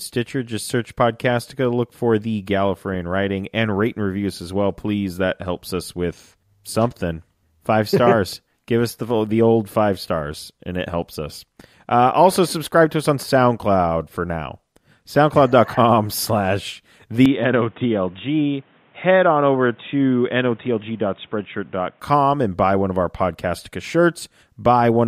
Stitcher. Just search Podcastica, look for the Gallifreyan writing, and rate and reviews as well, please. That helps us with something. Five stars. Give us the the old five stars, and it helps us. Uh, also, subscribe to us on SoundCloud for now. SoundCloud.com slash the NOTLG. Head on over to notlg.spreadshirt.com and buy one of our Podcastica shirts. Buy one